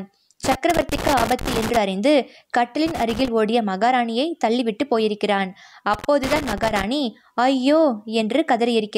சக்கரவர்த்திக்கு ஆபத்து என்று அறிந்து கட்டிலின் அருகில் ஓடிய மகாராணியை தள்ளிவிட்டு போயிருக்கிறான் அப்போதுதான் மகாராணி ஐயோ என்று கதறியிருக்கிறாள்